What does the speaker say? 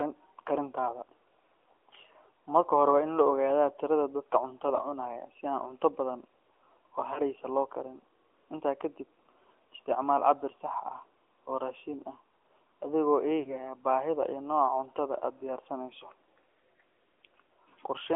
karintaada. Marka hore, waa in la ogaadaa tirada dadka cuntada cunaya si aan cunto badan oo haraysa loo karin. Intaa kadib, isticmaal cabbir sax ah oo raashin ah, adigoo eegaya baahida iyo nooca cuntada aad diyaarinayso. Qorshaynta